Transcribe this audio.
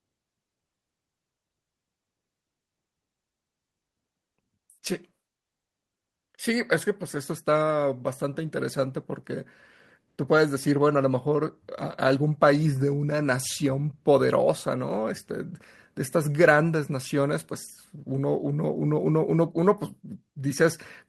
Sí, sí, es que pues esto está bastante interesante porque Tú puedes decir, bueno, a lo mejor a- a algún país de una nación poderosa, ¿no? Este, de estas grandes naciones, pues uno, uno, uno, uno, uno, uno, pues, dices,